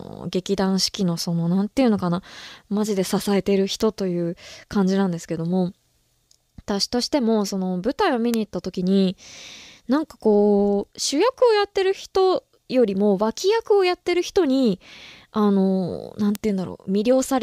の、劇団四季のその、何て言うのかな、マジで支えてる人という感じなんですけども、私としても、その、舞台を見に行った時に、なんかこう、主役をやってる人よりも脇役をやってる人に、あの、何て言うんだろう、魅了さ